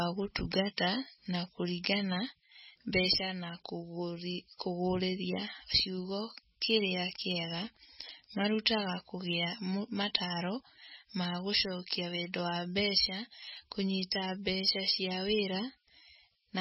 gũtungata na kũringana mbeca na kũguũrĩria ciugo kĩrĩa kĩega. Marutaga kũgĩa mataro ma gũcokia wendo wa mbeca, kũnyita mbeca cia wĩra na